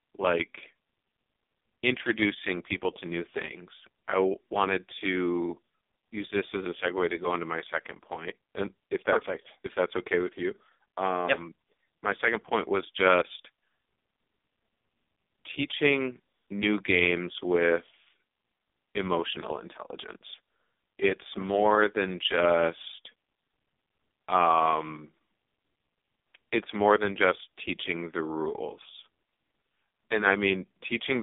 like introducing people to new things, I w- wanted to use this as a segue to go into my second point, and if that's Perfect. if that's okay with you, um, yep. my second point was just teaching new games with emotional intelligence. It's mm-hmm. more than just um it's more than just teaching the rules and I mean, teaching